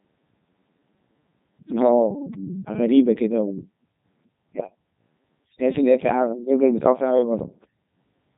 اه غريبة كده و... تحس ان هي في حاجة البرجر بتاعه في حاجة غلط